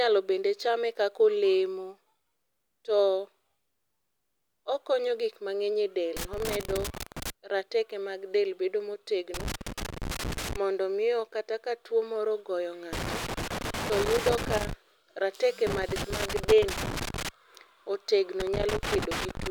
inyalo bende chame kaka olemo to okonyo gik mangeny e del, omedo rateke mag del bedo motegno mondo mi kata ka tuo moro ogoyo ngato to yudo ka rateke mag dende otegno nyalo kedo gi